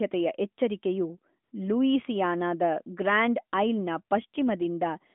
ಸಾಧ್ಯತೆಯ ಎಚ್ಚರಿಕೆಯು ಲೂಯಿಸಿಯಾನದ ಗ್ರ್ಯಾಂಡ್ ಐಲ್‌ನ ಪಶ್ಚಿಮದಿಂದ